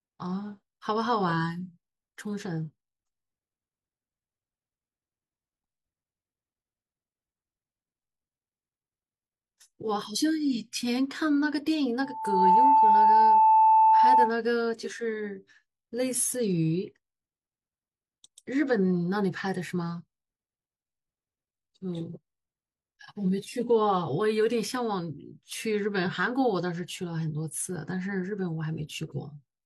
啊？好不好玩？冲绳，我好像以前看那个电影，那个葛优和那个拍的那个，就是类似于日本那里拍的是吗？就。我没去过，我有点向往去日本、韩国，我倒是去了很多次，但是日本我还没去过